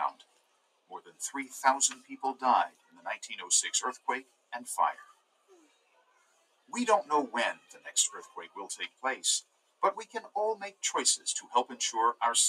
ground. More than 3,000 people died in the 1906 earthquake and fire. We don't know when the next earthquake will take place, but we can all make choices to help ensure our